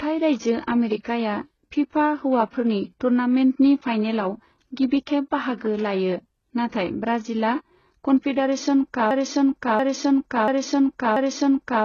राज्यो आमेरिकाया फिफा हौवाफोरनि टुर्नामेन्टनि फाइनेलआव गिबिखेब बाहागो लायो, नाथाइ ब्राजिलआ कन्फेडारेशन काप